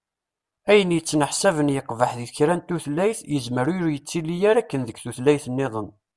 Ayen ittneḥsaben yeqbeḥ di kra n tutlayt, yezmer ur yettili ara akken deg tutlayt-nniḍen.